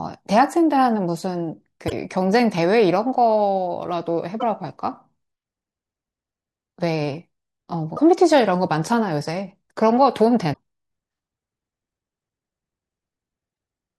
대학생들 하는 무슨 그 경쟁 대회 이런 거라도 해보라고 할까? 왜, 어, 뭐, 컴퓨티션 이런 거 많잖아, 요새. 그런 거 도움 되나?